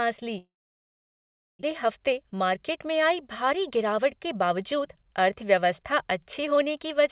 साँस ली हफ्ते मार्केट में आई भारी गिरावट के बावजूद अर्थव्यवस्था अच्छी होने की वजह